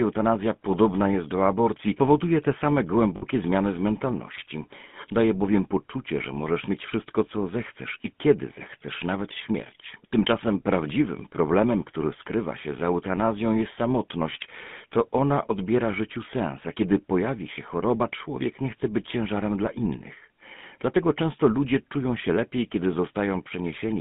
eutanazja podobna jest do aborcji powoduje te same głębokie zmiany w mentalności. Daje bowiem poczucie, że możesz mieć wszystko, co zechcesz i kiedy zechcesz, nawet śmierć. Tymczasem prawdziwym problemem, który skrywa się za eutanazją, jest samotność. To ona odbiera życiu sens, a kiedy pojawi się choroba, człowiek nie chce być ciężarem dla innych. Dlatego często ludzie czują się lepiej, kiedy zostają przeniesieni